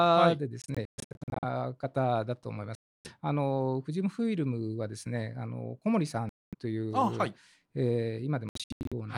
方でですね、はい気さくな方だと思いまい、あのフジムフィルムはですねあの小森さという、はいえー、今でも CEO な